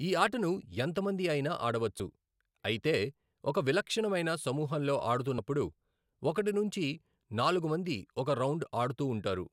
ఈ ఆటను ఎంతమంది అయినా ఆడవచ్చు, అయితే ఒక విలక్షణమైన సమూహంలోఆడుతున్నపుడు, ఒకటి నుంచి నాలుగు మంది ఒక రౌండ్ ఆడుతూవుంటారు.